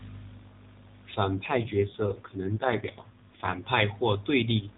反派角色可能代表反派或对立